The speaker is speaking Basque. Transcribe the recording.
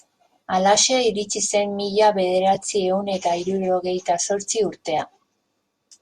Halaxe iritsi zen mila bederatziehun eta hirurogeita zortzi urtea.